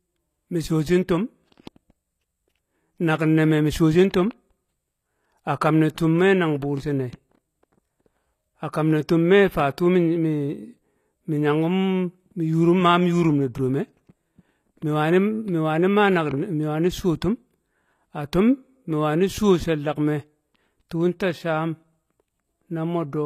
mi̱ sho̱ shi̱n tu̱m, naki̱n ne̱ me̱ mi̱ sho̱ shi̱n tu̱m, a kamne̱ tu̱m me̱ nang bu̱u̱r she̱ nai a kam ne̱ tu̱m me̱ fa tu̱ -mi̱ mam nyanku̱m me̱ yu̱ru̱m. mi̱ mam yu̱ru̱m ne̱ du̱re̱ me̱ wani maa naki̱n, mi wani̱ sho̱ tu̱m. a tum mi wani sho̱ she̱l dangkme̱, tu̱ nta sham, na mo̱ddo̱